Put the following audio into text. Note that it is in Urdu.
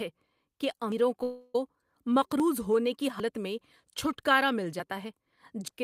ہے کہ امیروں کو مقروض ہونے کی حالت میں چھٹکارا مل جاتا ہے جبکہ